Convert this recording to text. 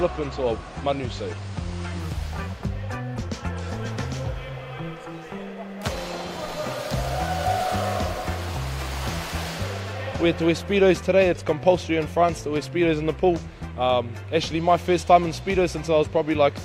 into a Manu suit. with, with Speedos today, it's compulsory in France to wear Speedos in the pool. Um, actually, my first time in Speedos since I was probably like